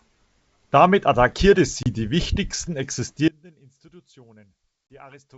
Damit attackierte sie die wichtigsten existierenden